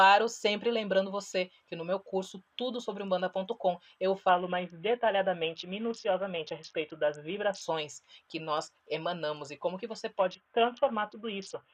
claro, sempre lembrando você que no meu curso Tudo sobre Umbanda.com eu falo mais detalhadamente, minuciosamente a respeito das vibrações que nós emanamos e como que você pode transformar tudo isso